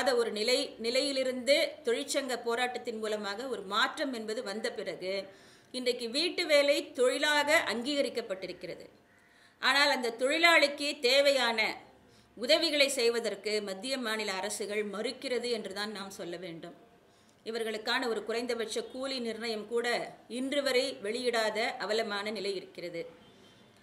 ஒரு நிலை நிலையிலிருந்து தொழிற்சங்க போராட்டத்தின் மூலமாக ஒரு மாற்றம் என்பது வந்த பிறகு இன்றைக்கு வீட்டு வேலை தொழிலாக அங்கீகரிக்கப்பட்டிருக்கிறது ஆனால் அந்த தொழிலாளிக்கு தேவையான உதவிகளை செய்வதற்கு மத்திய மாநில அரசுகள் மறுக்கிறது என்றுதான் நாம் சொல்ல வேண்டும் இவர்களுக்கான ஒரு குறைந்தபட்ச கூலி நிர்ணயம் கூட இன்று வரை வெளியிடாத அவலமான நிலை இருக்கிறது